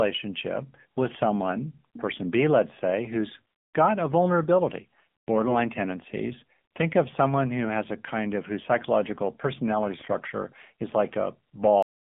relationship with someone, person B, let's say, who's got a vulnerability, borderline tendencies. Think of someone who has a kind of whose psychological personality structure is like a ball